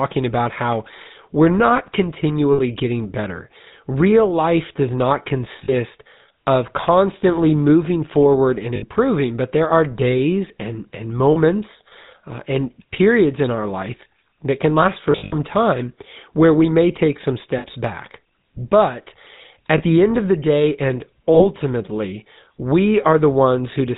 talking about how we're not continually getting better. Real life does not consist of constantly moving forward and improving, but there are days and, and moments uh, and periods in our life that can last for some time where we may take some steps back. But at the end of the day and ultimately, we are the ones who